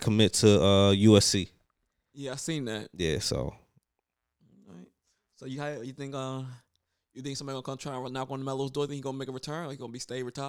commit to uh, USC. Yeah, I seen that. Yeah, so. So you you think uh you think somebody gonna come try and knock on Melo's door? Think he gonna make a return? Or he gonna be stay retired?